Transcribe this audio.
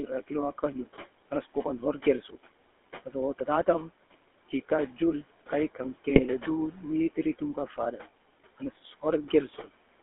raakile waa kaa n̰un, halas kokon hor ger su, halas wey tataa taanu, tii kaa jul kay kan keele dool tindrii tiŋgu kaa faanan, halas hor ger sun